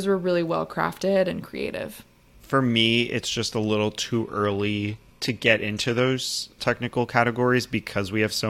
were really well crafted and creative. For me, it's just a little too early to get into those technical categories because we have so